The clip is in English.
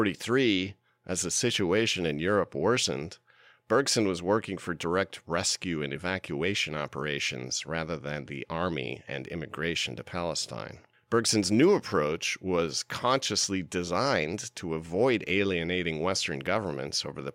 1943, as the situation in Europe worsened, Bergson was working for direct rescue and evacuation operations rather than the army and immigration to Palestine. Bergson's new approach was consciously designed to avoid alienating Western governments over the